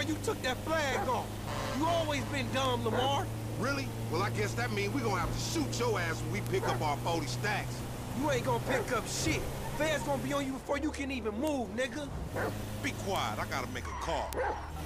you took that flag off. You always been dumb, Lamar. Really? Well, I guess that means we gonna have to shoot your ass when we pick up our 40 stacks. You ain't gonna pick up shit. Feds gonna be on you before you can even move, nigga. Be quiet. I gotta make a call.